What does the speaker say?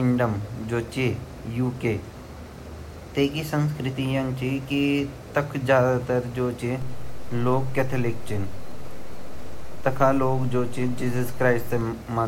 किंगडम ब्वलदा इंग्लैंड ते अर वख बताऊ क्या ची की ज़यादा तर राजा और रानी कु राज ची वख राष्ट्रपति नि चलन वख भोत सुन्दर ची अर सारा देशो मा